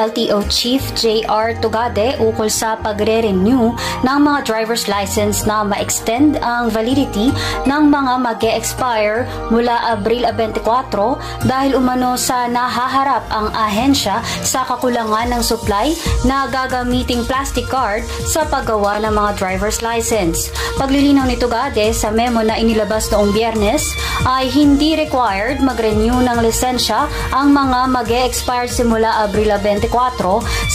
LTO Chief JR Tugade ukol sa pagre-renew ng mga driver's license na ma-extend ang validity ng mga mag expire mula Abril 24 dahil umano sa nahaharap ang ahensya sa kakulangan ng supply na gagamiting plastic card sa paggawa ng mga driver's license. Paglilinaw ni Tugade sa memo na inilabas noong biyernes ay hindi required mag-renew ng lisensya ang mga mag expire simula Abril 24, sa